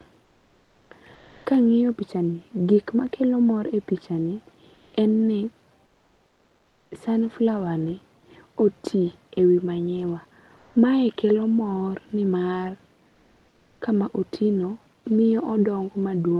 Kang'iyo pichani gik makelo mor e pichani en ni sunflower ni oti e wi manyiwa. Mae kelo mor ni mar kama oti no miyo odongo maduong'